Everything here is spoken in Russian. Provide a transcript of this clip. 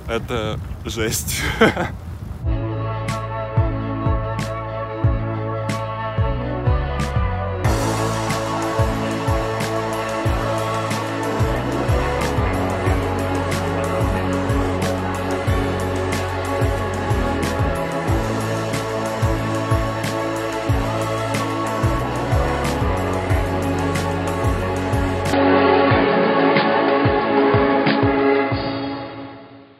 Это жесть.